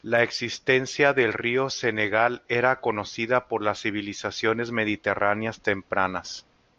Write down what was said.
La existencia del río Senegal era conocida por las civilizaciones mediterráneas tempranas.